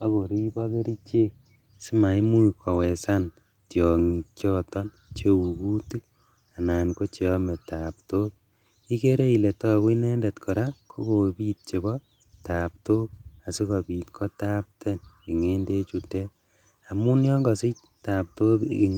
ok korib ok kerichek sima imuch simaimuch kowesan tiongik choton cheu kutik anan kocheome toptok, ikere ile inenderlt koraa kokobit kotyok asikobit kotapte ingendechutet amun yon kosich taptok